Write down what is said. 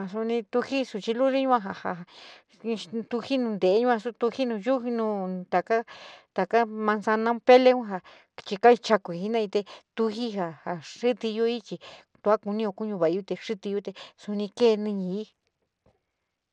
suni tuji suchi luli yua ja, ja ni stuji nun te´e yua stuji nu yuji nu taka manzana, pele ja chika chokui jena´ate tujii xitíyoi tua kunio kuñavayo te xiteyo te suni kee níníi.